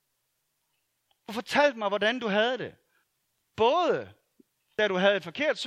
du fortalte mig, hvordan du havde det. Både da du havde et forkert